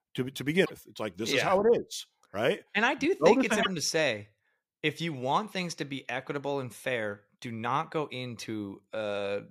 to to begin with. It's like this yeah. is how it is, right? And I do think it's important to-, to say if you want things to be equitable and fair, do not go into uh,